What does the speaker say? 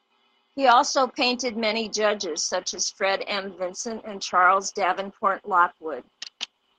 He also painted many judges such as Fred M. Vinson and Charles Davenport Lockwood.